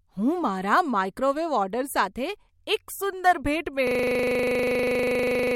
હું મારા microwave order સાથે એક સુંદર ભેટ